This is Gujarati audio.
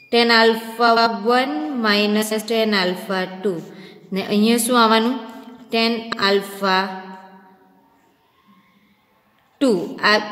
ten alpha one minus ten alpha two ને અહીંયા શું આવવાનું ટેન આલ્ફા ટુ આ